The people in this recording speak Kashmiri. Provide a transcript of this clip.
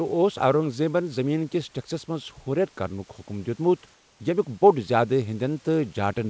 اوس اورنگزیبن زمین کِس ٹٮ۪کٕسس منٛز ہُریٚر کرنُک حُکم دِیوٗتمُت، یٔمُک بور زیادٕ ہیندین تہٕ جاٹن